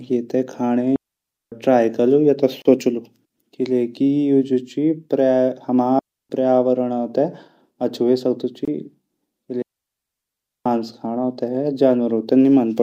ये था खाणा ट्राई कलू फिर सुचुल कीलैकी यू हमरू पर्यावरण थै अछू वे सकदू फिर मांस खाणू थै जानवरों थै नी मनू